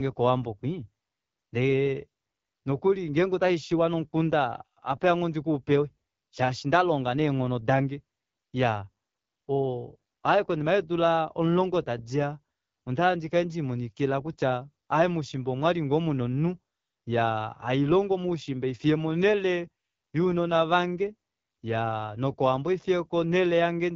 kowambo kwii ndee nokuli ngenge otashishiiva nomukunda ohapeya ngoo ndikeupewe shaashi ondalonga neenghono dange oo aaye konima yeedula omulongo tadiya ondahala ndikale ndelimonikila kutya aaye moushimba omwali ngoo muna omunhu iyaa hailongo moushimba handi fiyemo onele younona vange nokowambo haifiyeko onele yange